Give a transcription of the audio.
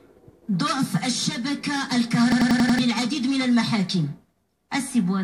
ضعف الشبكة الكهربائية للعديد من المحاكم السيبوانا